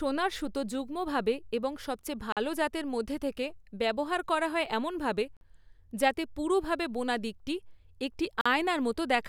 সোনার সুতো যুগ্মভাবে এবং সবচেয়ে ভালো জাতের মধ্যে থেকে ব্যবহার করা হয় এমনভাবে, যাতে পুরুভাবে বোনা দিকটি একটি আয়নার মতো